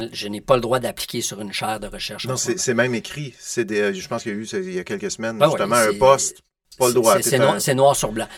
pas le droit d'appliquer sur une chaire de recherche. Non, c'est, même écrit. C'est euh, je pense qu'il y a eu il y a quelques semaines, ah justement, un poste. Pas le droit. C'est, noir, sur blanc.